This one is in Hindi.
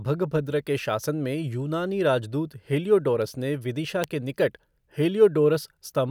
भगभद्र के शासन में यूनानी राजदूत हेलियोडोरस ने विदिशा के निकट हेलियोडोरस स्तंभ